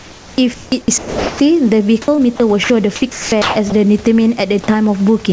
if it is taxi the vehicle meter will show the fixed fare as the determined at the time of booking